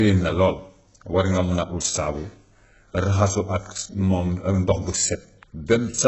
tilim na lool war nga mun a ut saabu raxasu ak moom ak ndox bu set ba sa